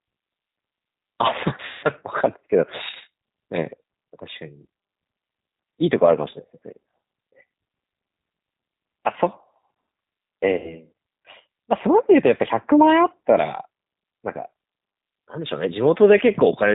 あ、そうですか。わかんないですけど。ねえ、確かに。いいとこあるかもしれないですね。あ、そう。ええまあ、そういう意味で言うとやっぱ100万円あったら、なんか、なんでしょうね。地元で結構お金